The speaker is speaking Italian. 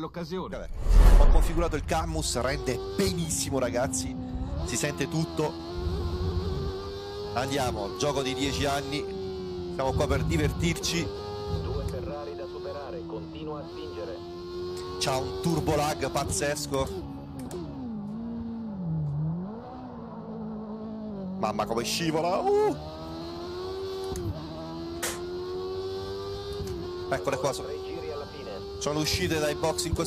l'occasione. Ho configurato il Camus, rende benissimo ragazzi, si sente tutto Andiamo, gioco di 10 anni, siamo qua per divertirci. Due Ferrari da superare, continua a spingere. C'ha un turbo lag pazzesco. Mamma come scivola! Uh! Eccole qua, sono uscite dai box in questo